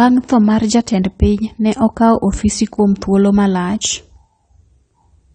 Bang` tho mar jatend piny ne okao ofisi kuom thuolo malach